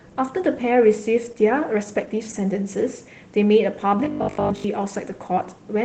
after the pair received their respective sentences they made a public apology outside the court when